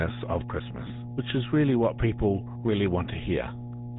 of Christmas, which is really what people really want to hear.